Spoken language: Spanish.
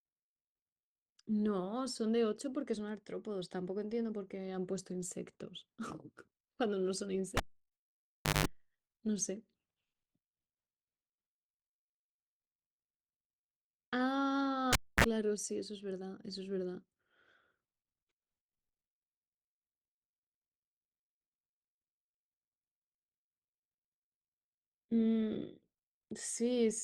No, son de ocho porque son artrópodos. Tampoco entiendo por qué han puesto insectos cuando no son insectos. No sé. Ah, claro, sí, eso es verdad, eso es verdad. Mm, sí,